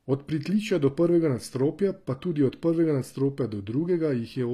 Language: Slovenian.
Od pritličja do prvega nadstropja, pa tudi od prvega nadstropja do drugega, jih je